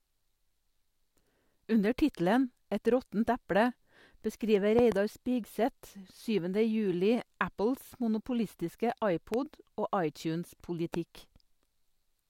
Under tittelen "Et råttent eple" beskriver Reidar Spigseth 7. juli Apples monopolistiske iPod- og iTunes-politikk.